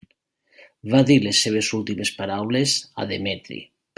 Va dir les seves últimes paraules a Demetri,